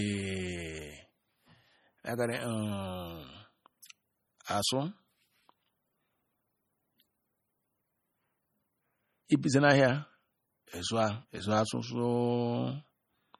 keh-eh-eh asu izene ahia izu-ah izu-ah suzu